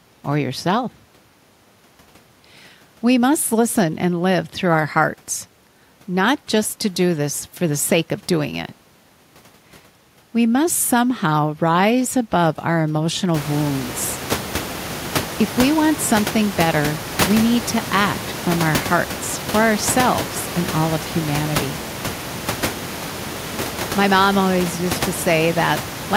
or yourself. We must listen and live through our hearts, not just to do this for the sake of doing it. We must somehow rise above our emotional wounds if we want something better, we need to act from our hearts for ourselves and all of humanity. My mom always used to say that